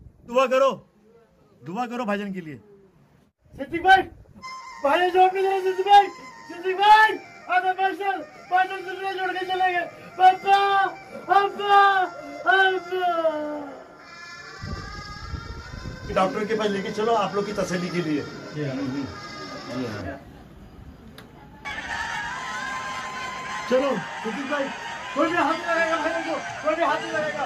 दुआ करो दुआ करो भाजन के लिए सिद्धिक भाई भाई जोर के जरा सिद्धिक भाई सिद्धिक भाई आधा पैदल पैदल दुनिया छोड़ के चले गए पापा पापा पापा डॉक्टर के पास लेके चलो आप लोग की तसली के लिए चलो सुदीप भाई कोई भी हाथ लगाएगा भाई को कोई भी हाथ नहीं लगाएगा